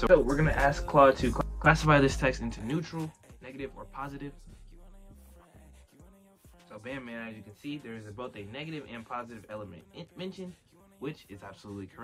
we're going to ask Claude to classify this text into neutral, negative, or positive. So Bandman, as you can see, there is both a negative and positive element mentioned, which is absolutely